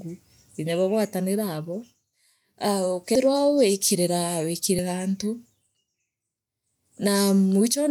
inyagwe gwataniraabo aa u kethira wikirira wikiriraantu naa mwichene